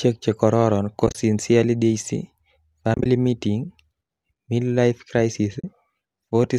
chekororon ko Sincerely Daisy, Family meeting, Midlife Crisis, 40